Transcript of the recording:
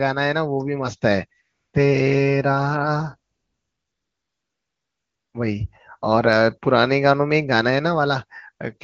गाना है ना वो भी मस्त है तेरा वही और अ, पुराने गानों में एक गाना है ना वाला अ,